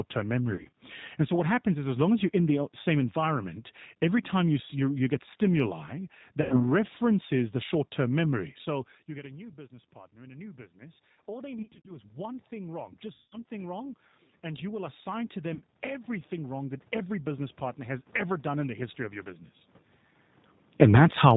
short-term memory. And so what happens is, as long as you're in the same environment, every time you you, you get stimuli that references the short-term memory. So you get a new business partner in a new business. All they need to do is one thing wrong, just thing wrong, and you will assign to them everything wrong that every business partner has ever done in the history of your business. And that's how